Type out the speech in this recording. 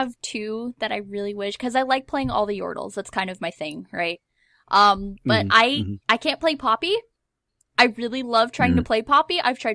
two that I really wish because I like playing all the Yordles. That's kind of my thing, right? Um, but mm-hmm. I mm-hmm. I can't play Poppy. I really love trying mm to mm-hmm. play Poppy. I've tried